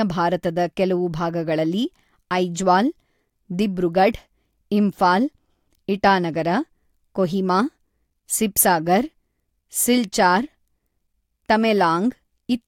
ಭಾರತದ ಕೆಲವು ಭಾಗಗಳಲ್ಲಿ ಐಜ್ವಾಲ್, ದಿಬ್ರುಗಢ್, ಇಂಫಾಲ್, ಇಟಾನಗರ, ಕೊಹಿಮಾ, ಸಿಬ್ಸಾಗರ್, ಸಿಲ್ಚಾರ್, ತಮೆಲಾಂಗ್